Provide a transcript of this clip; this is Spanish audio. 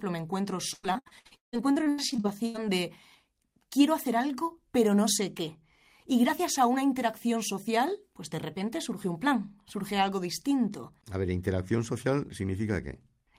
me encuentro sola y me encuentro en esa situación de quiero hacer algo, pero no sé qué? Y gracias a una interacción social, pues de repente surge un plan, surge algo distinto. A ver, ¿interacción social significa qué?